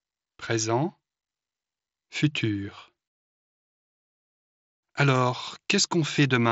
présent, futur. Alors, qu'est-ce qu'on fait demain